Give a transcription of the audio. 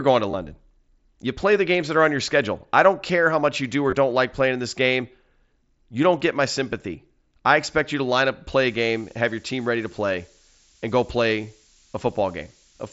going to London. You play the games that are on your schedule. I don't care how much you do or don't like playing in this game. You don't get my sympathy. I expect you to line up, play a game, have your team ready to play, and go play a football game, a